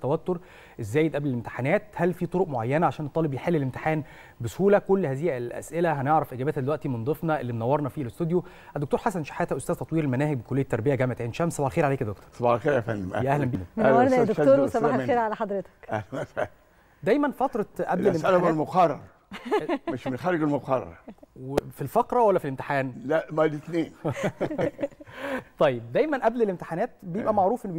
التوتر ازاي قبل الامتحانات هل في طرق معينه عشان الطالب يحل الامتحان بسهوله كل هذه الاسئله هنعرف اجابتها دلوقتي من ضيفنا اللي منورنا فيه الاستوديو الدكتور حسن شحاته استاذ تطوير المناهج بكليه التربيه جامعه عين شمس صباح الخير عليك يا دكتور صباح الخير يا فندم يا اهلا بيك فندم منورنا يا دكتور وصباح الخير على حضرتك دايما فتره قبل الامتحانات مش من خارج المقرر وفي الفقره ولا في الامتحان لا ما الاثنين طيب دايما قبل الامتحانات بيبقى آه. معروف ان